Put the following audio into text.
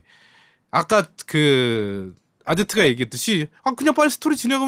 아까 그 아제트가 얘기했듯이 아 그냥 빨리 스토리 진행하면